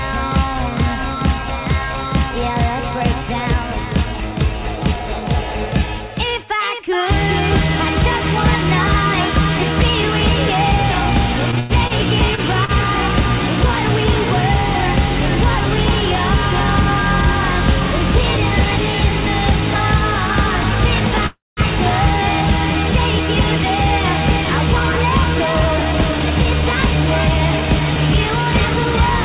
down. Yeah, let's break down. If I could.